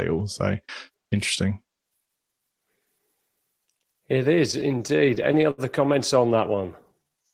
scale. So interesting. It is indeed. Any other comments on that one?